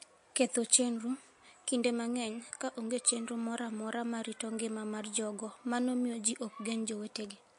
Ketho Chenro: Kinde mang'eny, ka onge chenro moro amora mar rito ngima mar jogo, mano miyo ji ok gen jowetegi.